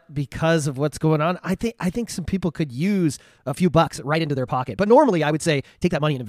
because of what's going on, I think I think some people could use a few bucks right into their pocket. But normally, I would say take that money and